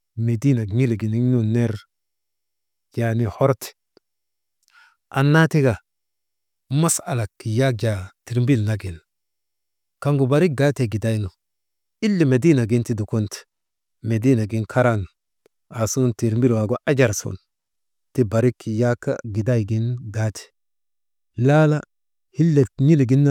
mediinek n̰ilik giniŋ nun ner yaani hort. Annaa tika, masalak yak jaa tirmbil nagin, kaŋgu barik gaatee gidaynu, ile mediinek gin ti dukon te, mediinegin karan aasuŋun tirmbil waagu ajar sun, ti barik yak giday gin gaate laala hillek n̰ilik gin